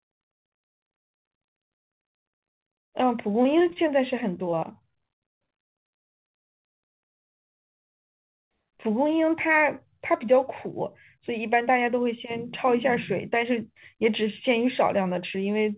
嗯，蒲公英现在是很多。蒲公英它它比较苦，所以一般大家都会先焯一下水，但是也只限于少量的吃，因为